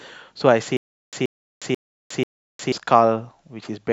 so I say skull which is buried